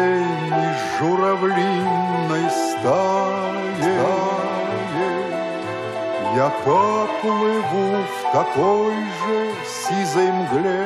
день из журавлиной стаи Я поплыву в такой же сизой мгле